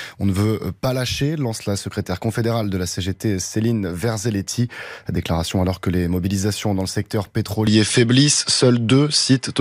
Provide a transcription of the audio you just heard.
On ne veut pas lâcher, lance la secrétaire confédérale de la CGT Céline Verzelletti. Déclaration alors que les mobilisations dans le secteur pétrolier faiblissent. Seuls deux sites